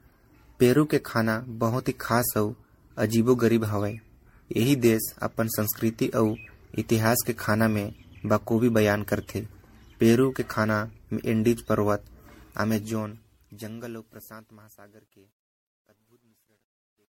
पेरू हर अपन खाना म अपन संस्कृति अउ। इतिहास के बखूबी बयान करथे। पेरू के खाना म इंडीज पर्वत अमेज़न जंगल अउ प्रशांत महासागर के मिश्रण देखे